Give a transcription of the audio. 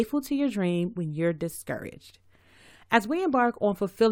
to your dream when you're discouraged. As we embark on fulfilling